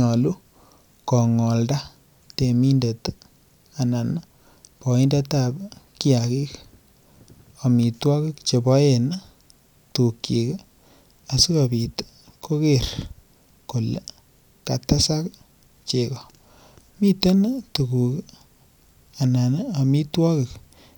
boisionik cheterchin. En emeet nebo Kenya komiten taonisiek cheechen ak komiten taonisiek chemengechen. Agenge en taonisiek cheechen chenaaitin ak kikikochi kekuren city ih ko cheuu chebo Nairobi ih, asikobit korub Mombasa,